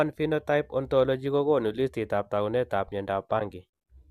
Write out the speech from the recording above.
phenotype ontology kokoonu listiitab taakunetaab myondap banki?